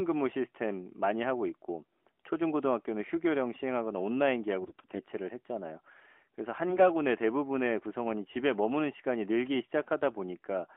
유연근무 시스템 많이 하고 있고 초중고등학교는 휴교령 시행하거나 온라인 계약으로 또 대체를 했잖아요. 그래서 한 가구내 대부분의 구성원이 집에 머무는 시간이 늘기 시작하다 보니까